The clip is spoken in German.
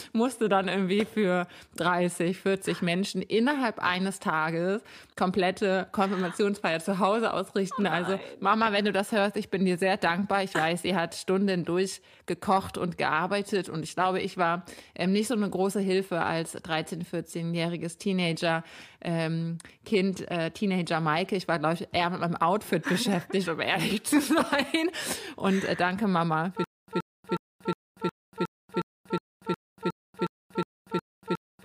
musste dann irgendwie für 30, 40 Menschen innerhalb eines Tages komplette Konfirmationsfeier zu Hause ausrichten. also oh Mama, wenn du das hörst, ich bin dir sehr dankbar. Ich weiß, sie hat Stunden durchgekocht und gearbeitet und ich glaube, ich war ähm, nicht so eine große Hilfe als 13-, 14-jähriges Teenager, ähm, Kind, äh, Teenager Maike. Ich war, glaube ich, eher mit meinem Outfit beschäftigt, um ehrlich zu sein. Und äh, danke, Mama, für